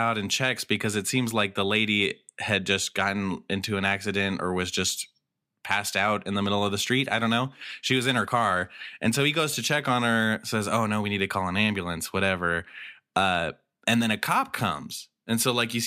out and checks because it seems like the lady had just gotten into an accident or was just passed out in the middle of the street. I don't know. She was in her car, and so he goes to check on her. Says, "Oh no, we need to call an ambulance, whatever." Uh, and then a cop comes, and so like you see